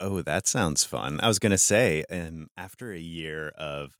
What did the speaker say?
Oh, that sounds fun. I was going to say, um, after a year of